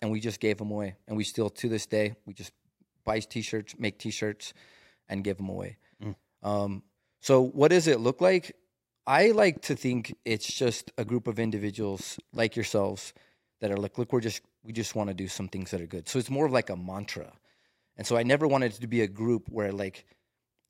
And we just gave them away. And we still to this day, we just buy t-shirts, make t-shirts and give them away. Mm. Um, so what does it look like? I like to think it's just a group of individuals like yourselves that are like, look, we're just we just want to do some things that are good. So it's more of like a mantra. And so I never wanted to be a group where like,